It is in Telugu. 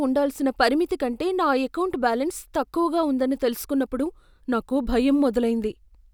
ఉండాల్సిన పరిమితి కంటే నా ఎకౌంటు బ్యాలెన్స్ తక్కువగా ఉందని తెలుసుకున్నప్పుడు నాకు భయం మొదలైంది.